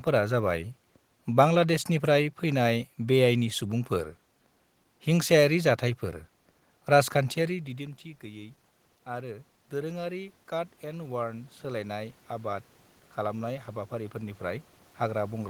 जाबाय बांलादेशनिफ्राय फैनाय बेआइनि सुबुंफोर, हिंसायारि जाथायफोर, राजखान्थियारि दिदोमथि गैयै आरो दोरोङारि काट-एन्ड-बार्न सोलायनाय आबाद खालामनाय हाबाफारिफोरनिफ्राय हाग्रा-बंग्रा